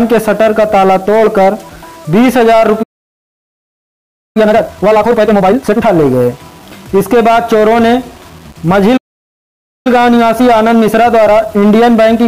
के शटर का ताला तोड़कर बीस हजार रुपया नगद व लाखों रुपए के मोबाइल सेट उठा ले गए इसके बाद चोरों ने मझिल गांव निवासी आनंद मिश्रा द्वारा इंडियन बैंक की